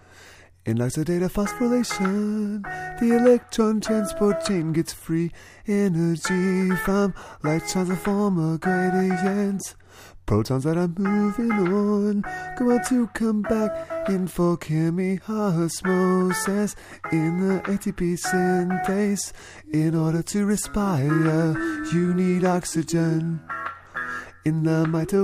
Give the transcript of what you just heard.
in oxidative phosphorylation. The electron transport chain gets free energy from light shines a form of gradients. Protons that are moving on go out to come back in for chemiosmosis in the ATP synthase. In order to respire, you need oxygen. In the